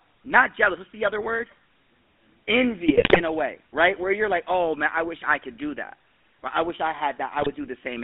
not jealous. What's the other word? Envious in a way, right? Where you're like, oh man, I wish I could do that. I wish I had that. I would do the same